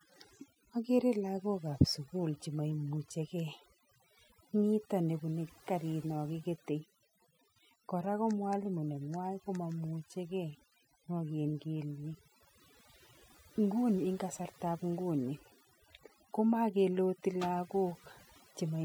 Akere lagokap sukul chemaimuchekei. Mito nebune karit nakikete. kora ko mwalilo neng'wa komamuchikei, nwaken kelyek. Nguni eng kasartap nguni komakeloti lagok